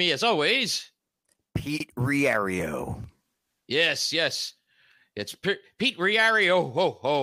me as always, Pete Riario. Yes, yes, it's P- Pete Riario. Ho